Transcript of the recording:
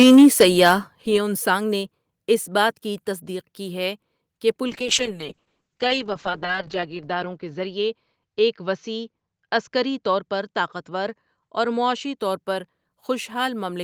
چینی سیاح Hiuen Tsang نے اس بات کی تصدیق کی ہے کہ پُلکیشن نے کئی وفادار جاگیرداروں کے ذریعے ایک وسیع، عسکری طور پر طاقتور اور معاشی طور پر خوشحال